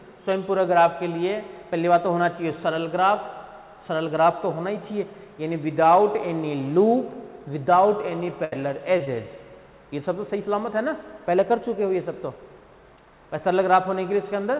स्वयं पूरा ग्राफ के लिए पहली बात तो होना चाहिए सरल ग्राफ सरल ग्राफ तो होना ही चाहिए यानी without any loop without any parallel edge edge ये सब तो सही सलामत है ना पहले कर चुके हो ये सब तो सरल ग्राफ होने के लिए इसके अंदर